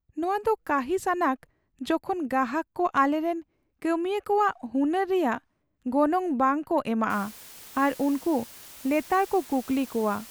ᱱᱚᱶᱟ ᱫᱚ ᱠᱟᱺᱦᱤᱥᱼᱟᱱᱟᱜ ᱡᱚᱠᱷᱚᱱ ᱜᱟᱦᱟᱠ ᱠᱚ ᱟᱞᱮᱨᱮᱱ ᱠᱟᱹᱢᱤᱭᱟᱹ ᱠᱚᱣᱟᱜ ᱦᱩᱱᱟᱹᱨ ᱨᱮᱭᱟᱜ ᱜᱚᱱᱚᱝ ᱵᱟᱝᱠᱚ ᱮᱢᱟᱜᱼᱟ ᱟᱨ ᱩᱱᱠᱩ ᱞᱮᱛᱟᱲ ᱠᱚ ᱠᱩᱠᱞᱤ ᱠᱚᱣᱟ ᱾